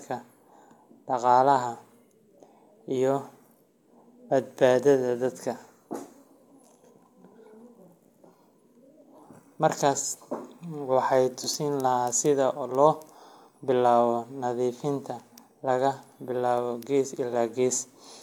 dhaqaalaha beerashada, iyo badbaadada dadka. Markaas waxaan tusi lahaa sida loo bilaabo nadiifinta laga bilaabo gees ilaa gees,